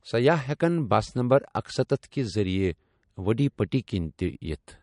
سَیاح ہٮ۪کَن bus number اکسَتتھ کہِ ذٔریعہٕ وڈی پٹی کِنۍ تہِ یِتھ ۔